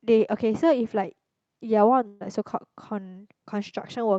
they okay so if like you're one of the like so called con~ construction